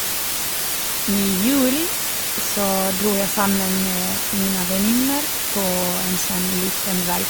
I juli så dro jeg sammen med mine venninner på en sånn liten reise.